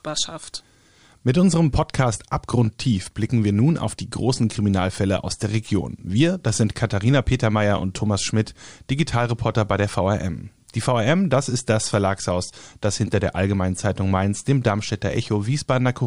Nachbarschaft. Mit unserem Podcast Abgrundtief blicken wir nun auf die großen Kriminalfälle aus der Region. Wir, das sind Katharina Petermeier und Thomas Schmidt, Digitalreporter bei der VRM. Die VRM, das ist das Verlagshaus, das hinter der Allgemeinen Zeitung Mainz, dem Darmstädter Echo, Wiesbadener